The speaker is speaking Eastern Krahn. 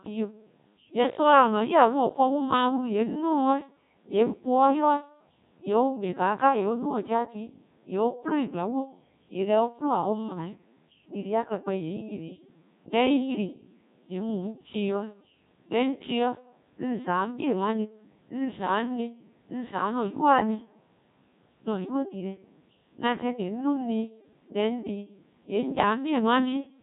:nane-dih. :yee' soma' :or :ne-a 'tior :or po-a ma-' wlu :yee' 'on 'duo-or 'weh :yee' 'on po-or 'de 'yli 'weh, :yeh or 'kpa 'o deh 'jeh yee' or 'duo: or 'jeh-a ti-' 'de or 'plun :glaa'on, :yee' deh or 'plun-a :yee' or ma-', dii-deh+-a klehkpeh :yee' en yli-'. Deh en yli-a, :yee' 'on mu 'on za-ih 'yli, deh 'on za-ih-a 'yli, 'on :za 'o 'on 'bei'-a ne, 'on :za 'o 'an ne, 'on :za 'on 'an 'nynuu-a ne, 'an-a 'nynuu-a di deh, 'an 'jeh :ke deh 'on 'duo: 'an ne-' 'on di-a, :yee' 'on :ya 'de 'on 'bei'-a ne